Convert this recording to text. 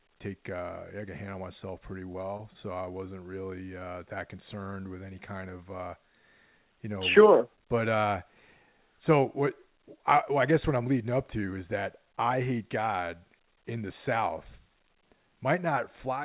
take uh, I could handle myself pretty well, so I wasn't really uh, that concerned with any kind of uh, you know. Sure. But uh, so what I, well, I guess what I'm leading up to is that Eyehategod in the South might not fly